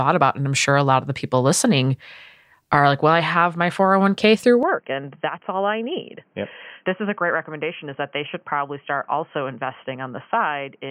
about. And I'm sure a lot of the people listening are like, well, I have my 401k through work and that's all I need. Yep. This is a great recommendation is that they should probably start also investing on the side